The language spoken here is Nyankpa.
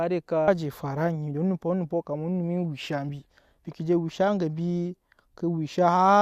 ed'eka waa je efara nyi ni onumpɔ kama onum ewusha mbi mbi ke je wusha aŋge mbi ke wusha har